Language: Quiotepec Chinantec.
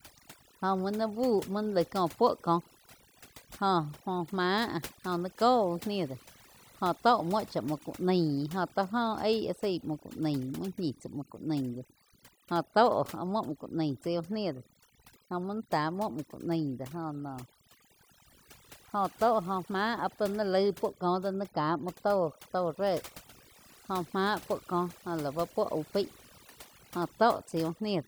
jó muo ni búh muo laig cóh puo cóh. Joh-joh máh góh ni có úh ni doh jo tó muo cha muoh ku nai jo tó oh aig áh zai múo ku naí muo ñiih tzá muo ku nai de jóh tó áh múo ku naí chai úh ni do, muo nai tá muoh múoh ku nai do jo noh jo tó óh máh áh puo nai laig puo koh do ni ká muo tó ré jóh máh puo có lau púo aú pai jóh tó chai úh ni